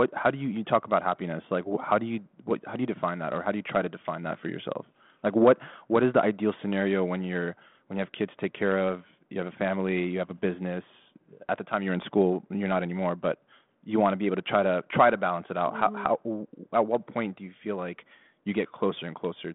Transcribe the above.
what how do you you talk about happiness like wh- how do you what how do you define that or how do you try to define that for yourself like what what is the ideal scenario when you're when you have kids to take care of, you have a family, you have a business. At the time you're in school, you're not anymore, but you want to be able to try to try to balance it out. Mm-hmm. How, how at what point do you feel like you get closer and closer